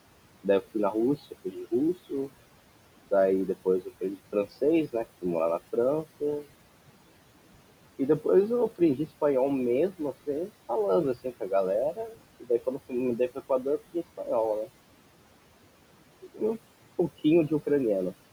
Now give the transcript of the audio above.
daí eu fui na Rússia, aprendi russo, daí depois eu aprendi francês, né, que fui morar na França, e depois eu aprendi espanhol mesmo, assim, falando, assim, com a galera, e daí quando fui, me mudei pro Equador, eu aprendi espanhol, né, e um pouquinho de ucraniano.